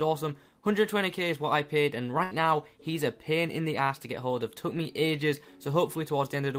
awesome. 120k is what I paid and right now he's a pain in the ass to get hold of. Took me ages so hopefully towards the end of the